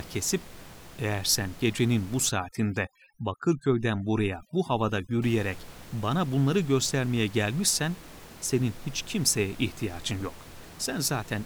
kesip eğer sen gecenin bu saatinde Bakırköy'den buraya bu havada yürüyerek bana bunları göstermeye gelmişsen senin hiç kimseye ihtiyacın yok. Sen zaten